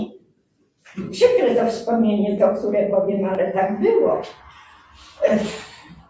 Przykre to wspomnienie, do które powiem, ale tak było.